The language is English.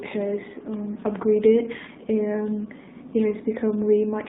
has um upgraded and it has become way much